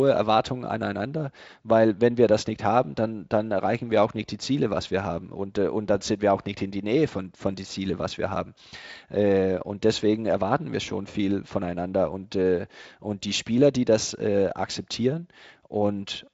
Erwartungen aneinander, weil wenn wir das nicht haben, dann, dann erreichen wir auch nicht die Ziele, was wir haben haben. Und, äh, und dann sind wir auch nicht in die Nähe von, von die Ziele, was wir haben. Äh, und deswegen erwarten wir schon viel voneinander. Und, äh, und die Spieler, die das akzeptieren, und,